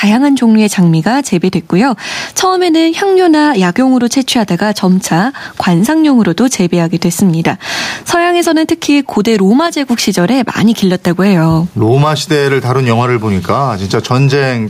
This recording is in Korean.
다양한 종류의 장미가 재배됐고요. 처음에는 향료나 약용으로 채취하다가 점차 관상용으로도 재배하게 됐습니다. 서양에서는 특히 고대 로마 제국 시절에 많이 길렀다고 해요. 로마 시대를 다룬 영화를 보니까 진짜 전쟁